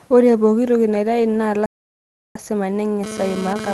Ore pooki toki naitaai na lasima neng'as aimaa kamati mmeimaki